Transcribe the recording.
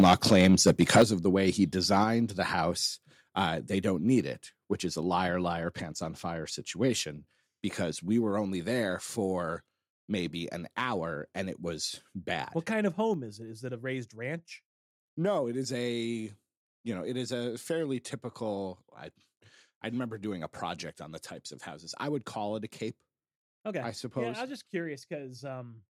law claims that because of the way he designed the house, uh, they don't need it, which is a liar, liar, pants on fire situation because we were only there for maybe an hour and it was bad. What kind of home is it? Is it a raised ranch? No, it is a you know, it is a fairly typical I I remember doing a project on the types of houses. I would call it a cape. Okay. I suppose. Yeah, I was just curious cuz um